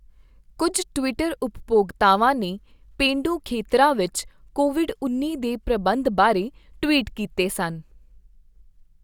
ਕੁੱਝ ਟਵਿੱਟਰ ਉਪਭੋਗਤਾਵਾਂ ਨੇ ਪੇਂਡੂ ਖ਼ੇਤਰਾਂ ਵਿੱਚ ਕੋਵਿਡ ਉੱਨੀ ਦੇ ਪ੍ਰਬੰਧਨ ਬਾਰੇ ਟਵੀਟ ਕੀਤੇ ਸਨ।